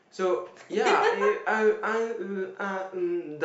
so ya